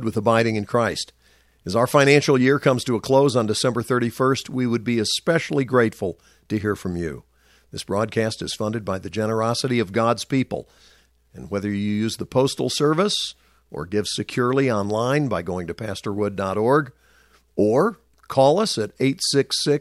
with Abiding in Christ. As our financial year comes to a close on December 31st, we would be especially grateful to hear from you. This broadcast is funded by the generosity of God's people. And whether you use the Postal Service or give securely online by going to pastorwood.org or call us at 866